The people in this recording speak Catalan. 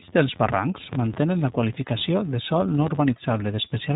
dels barrancs mantenen la qualificació de sòl no urbanitzable d'especial